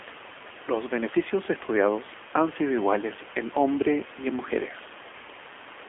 Los beneficios estudiados han sido iguales en hombre y en mujeres.